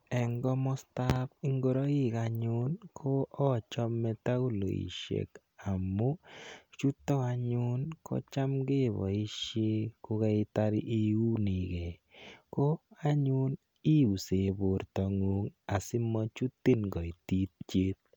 Eng' komasta ap ngoroik anyun ko achame taguloishek amu chuto anyun ko cham kepoishe ko kaitar iuni gei. Ko anyun iuse portang'ung' asimachutin kaititiet.